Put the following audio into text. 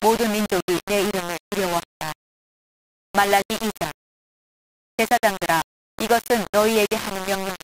모든 민족이 내 이름을 두려워한다. 말라기 2장 제사장들아 이것은 너희에게 하는 명령이다.